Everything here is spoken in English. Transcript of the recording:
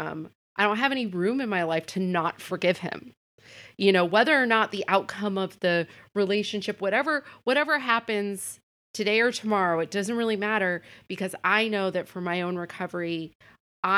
i don't have any room in my life to not forgive him you know whether or not the outcome of the relationship whatever whatever happens today or tomorrow it doesn't really matter because i know that for my own recovery i